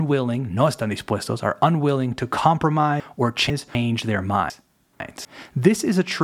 unwilling, no están dispuestos, are unwilling to compromise or change their minds. This is a